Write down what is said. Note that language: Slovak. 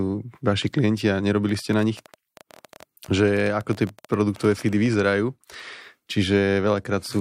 sú vaši klienti a nerobili ste na nich, že ako tie produktové feedy vyzerajú čiže veľakrát sú